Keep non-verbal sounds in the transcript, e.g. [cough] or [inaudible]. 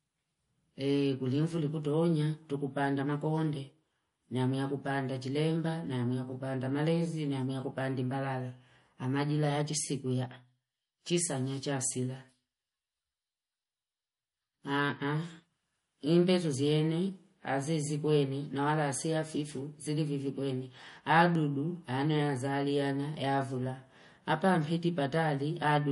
Ee [hesitation] kulimfuli kutoonya, tukupanda makoonde, nyamu ya kupanda chilemba, nyamu ya kupanda malezi, nyamu ya kupanda mbalala. Amajila ya chisiku ya chisanya chasila. Haa, haa. Impetu zieni, azizi kueni, na wala asiafifu, zilivivi kueni. Adudu, anayazali, anayavula. Aba ambeti bata adi